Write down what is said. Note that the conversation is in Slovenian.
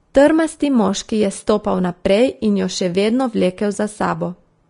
Trmasti moški je stopal naprej in jo še vedno vlekel za sabo.